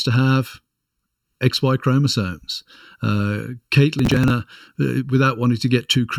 to have XY chromosomes. Uh, Caitlyn Jenner, uh, without wanting to get too